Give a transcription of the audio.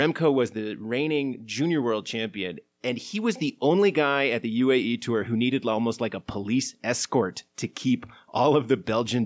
Remco was the reigning junior world champion and he was the only guy at the UAE tour who needed almost like a police escort to keep all of the Belgian